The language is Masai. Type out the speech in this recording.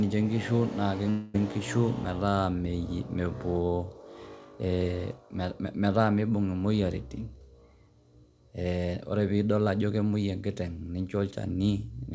inkishu na kingori nkishu meta mepuo ee eeh meeta mibung' imoyiaritin, eeh ore piidol ajo kemuoi enkiteng' nincho olchani